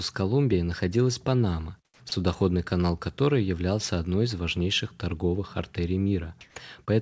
с Колумбией находилась Панама, судоходный канал которой являлся одной из важнейших торговых артерий мира.